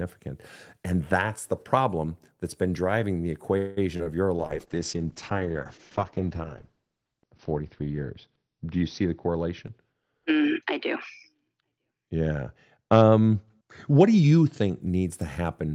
insignificant, and that's the problem that's been driving the equation of your life this entire fucking time, 43 years. Do you see the correlation? Mm, I do. Yeah. Um, what do you think needs to happen